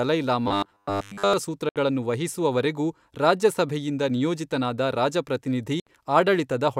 ದಲೈ ಲಾಮ ಅಧಿಕಾರಸೂತ್ರಗಳನ್ನು ವಹಿಸುವವರೆಗೂ ರಾಜ್ಯಸಭೆಯಿಂದ ನಿಯೋಜಿತನಾದ ರಾಜಪ್ರತಿನಿಧಿ ಆಡಳಿತದ